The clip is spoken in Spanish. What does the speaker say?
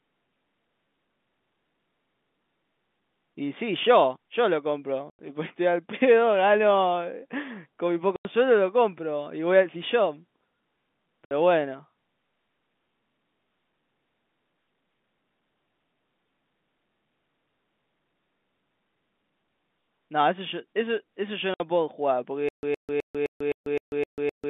Y sí, yo, yo lo compro. Y Pues estoy al pedo, gano con mi poco sueldo lo compro y voy al sillón. Pero bueno, no, eso yo, eso, eso yo no puedo jugar, porque